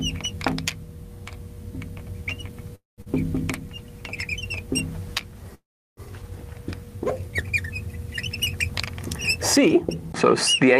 C, so the angle C will be 90